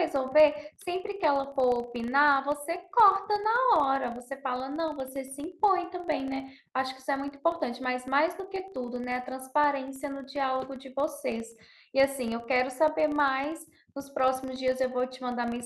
resolver, sempre que ela for opinar, você corta na hora. Você fala, não, você se impõe também, né? Acho que isso é muito importante, mas mais do que tudo, né? A transparência no diálogo de vocês. E assim, eu quero saber mais. Nos próximos dias eu vou te mandar